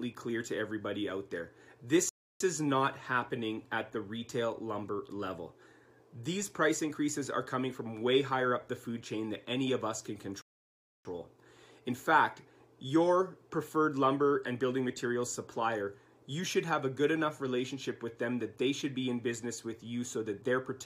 clear to everybody out there. This is not happening at the retail lumber level. These price increases are coming from way higher up the food chain that any of us can control. In fact, your preferred lumber and building materials supplier, you should have a good enough relationship with them that they should be in business with you so that they're